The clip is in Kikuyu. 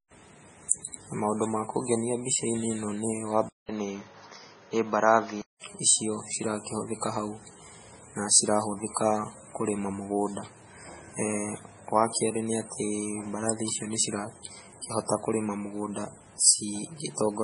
Maũndũ ma kũngenia mbicainĩ ĩno nĩ wa mbere nĩ, nĩ mbarathi icio cirakĩhũthĩka hau na cirahũthĩka kũrĩma mũgũnda. Wa kerĩ nĩ atĩ mbarathi icio nĩcirakĩhota kũrĩma mũgunda cigĩtongoragio